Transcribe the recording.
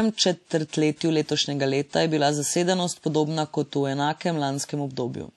četrtletju letošnjega leta je bila zasedenost podobna kot v enakem lanskem obdobju.